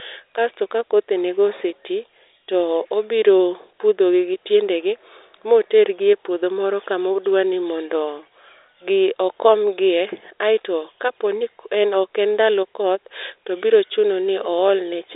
Kasto ka kothene go oseti, to obiro pudhogi gi tiendegi, motergi e puodho moro kama odwa ni mondo gi, okomgi e, aeto ka po ni en, ok en ndalo koth, to biro chuno ni oolne